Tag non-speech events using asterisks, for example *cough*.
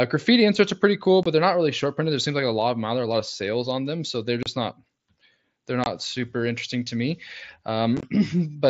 graffiti inserts are pretty cool, but they're not really short printed. There seems like a lot of them out there, a lot of sales on them, so they're just not they're not super interesting to me, um, *clears throat* but